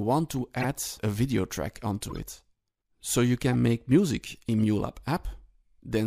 want to add a video track onto it. So you can make music in Mulab app, then